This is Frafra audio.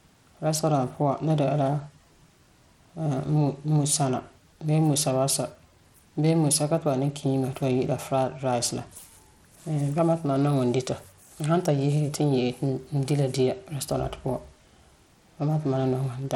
restaurant puan ni dɛna la 'ui, musana bee musawasa. Bee musɛka ti ba kiim ba ti ba yi'ira ti friedrice la bama ti mam nɔŋɛ n dita ɛɛn hɛɛn. N san ta yese ti n ye ti n di la dia restaurant puan, bama ti mam ni nɔŋɛ n da